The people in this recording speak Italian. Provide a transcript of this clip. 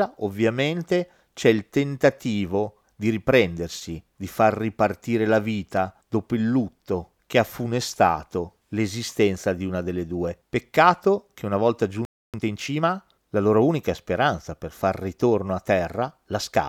ovviamente, c'è il tentativo di riprendersi, di far ripartire la vita dopo il lutto che ha funestato l'esistenza di una delle due. Peccato che una volta giunte in cima, la loro unica speranza per far ritorno a terra, la scala,